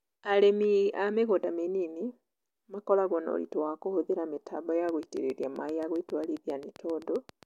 Arĩmi a mĩgũnda mĩnini makoragwo na ũritũ wa kũhũthĩra mĩtambo ya gũitĩrĩria maĩ ya gwĩtwarithia nĩ tondũ